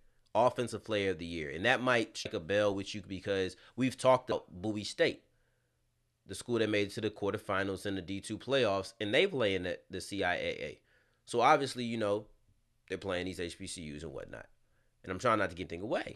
offensive player of the year. And that might strike a bell with you because we've talked about Bowie State, the school that made it to the quarterfinals in the D2 playoffs, and they play in the, the CIAA. So obviously, you know, they're playing these HBCUs and whatnot. And I'm trying not to give anything away.